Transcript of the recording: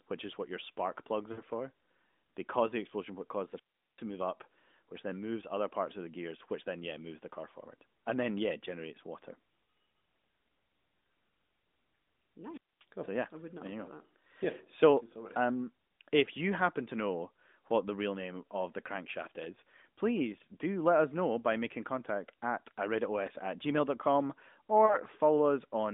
which is what your spark plugs for. They cause the explosion, what cause move up, which then moves other parts of the gears, which then, yeah, moves the car forward. And then, yeah, generates water. Nice. Cool. So, yeah. I would not know that. Yeah. So, um, if you happen to know what the real name of the crankshaft is, please do let us know by making contact at iRedditOS at gmail.com or follow us on